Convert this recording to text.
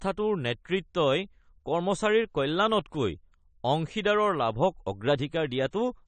সংস্থাটোৰ নেতৃত্বই কৰ্মচাৰীৰ কল্যাণতকৈ অংশীদাৰৰ লাভক অগ্ৰাধিকাৰ দিয়াটো